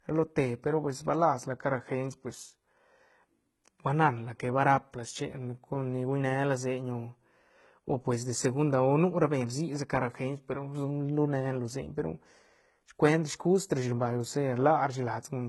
ra lo te pe ru pues ba las la car agenci pues ba nan la que ba rap la schen cos ni guñ ne la seiñ o- o pues de segunda o nu ra beñ rsi sa car agenci pe ru ru ne la lo seiñ pe ru scuen scus ra shine vay osea larashi rlas guñ